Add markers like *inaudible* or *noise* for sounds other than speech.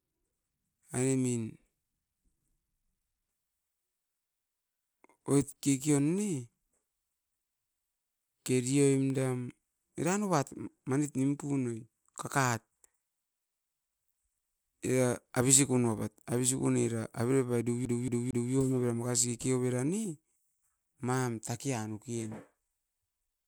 Aine min oit kekeion ne, kerioim da eran noat manit nim punoi, kakat era avisiko nupat, aviskoera avere aruruvi *noise* ora makasi keke overa ne mam takean ukuen